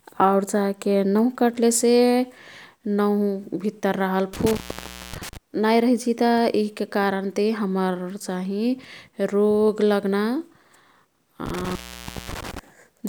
आउर जाके नहुं काट्लेसे नहुं भित्तर रहल नाई रैहजिता। यिह्का कारनती हम्मर चाहिँ रोग लग्ना